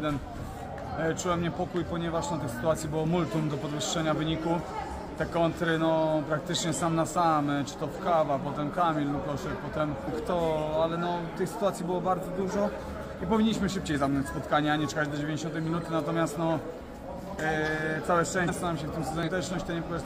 e, czułem niepokój, ponieważ na tych sytuacji było multum do podwyższenia wyniku. Te kontry, no praktycznie sam na sam, e, czy to Furukawa, potem Kamil Lukoszek, potem kto, ale no, tych sytuacji było bardzo dużo i powinniśmy szybciej zamknąć spotkanie, a nie czekać do 90 minuty, natomiast no, e, całe szczęście, często nam się w tym sezonie nieskuteczność, te niewykorzystane